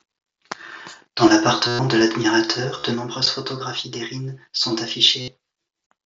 Dans l'appartement de l'admirateur, de nombreuses photographies d'Erin sont affichées.